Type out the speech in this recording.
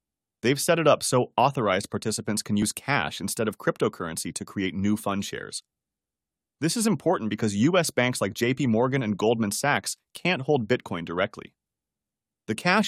They've set it up so authorized participants can use cash instead of cryptocurrency to create new fund shares. This is important because US banks like JP Morgan and Goldman Sachs can't hold Bitcoin directly. The cash